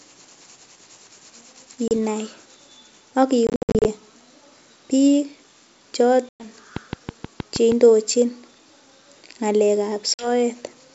inai ak iguye biik choton che indochin ngalekab soet